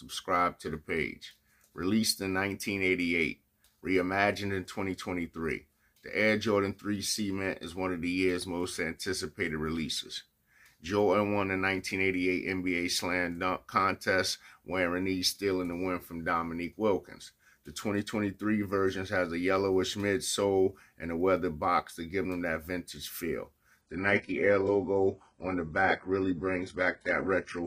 subscribe to the page. Released in 1988, reimagined in 2023. The Air Jordan 3 Cement is one of the year's most anticipated releases. Jordan won the 1988 NBA Slam Dunk Contest, wearing these stealing the win from Dominique Wilkins. The 2023 versions has a yellowish midsole and a weathered box to give them that vintage feel. The Nike Air logo on the back really brings back that retro